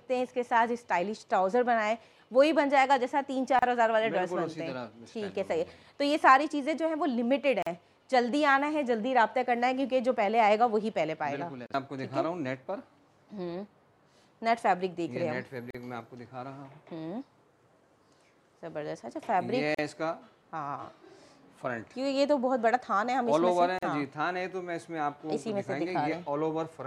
सकते हैं इसके साथ स्टाइलिश ट्राउज़र बनाए वही बन जाएगा जैसा तीन चार हज़ार वाले ड्रेस बनते हैं ठीक है सही है तो ये सारी चीज़ें जो है वो लिमिटेड है जल्दी आना है जल्दी रबता करना है क्योंकि जो पहले आएगा वही पहले पाएगा हम्म। आपको दिखा रहा हूँ नेट पर नेट फैब्रिक देख रहे हैं नेट फैब्रिक में आपको दिखा रहा हूँ ज़बरदस्त अच्छा फैब्रिक ये इसका हाँ फ्रंट क्योंकि ये तो बहुत बड़ा थान है हम ऑल ओवर है हाँ। जी थान है तो मैं इसमें आपको इसी में से दिखा ये ऑल ओवर